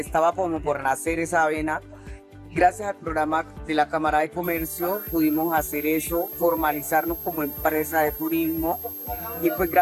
estaba como por nacer esa avena, gracias al programa de la Cámara de Comercio pudimos hacer eso, formalizarnos como empresa de turismo y pues